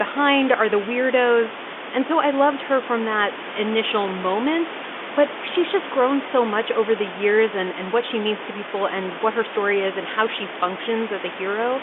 behind, are the weirdos. And so I loved her from that initial moment. But she's just grown so much over the years and, and what she means to people and what her story is and how she functions as a hero.